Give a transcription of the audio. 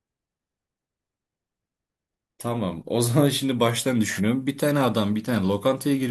Tamam. O zaman şimdi baştan düşünüyorum. Bir tane adam bir tane lokantaya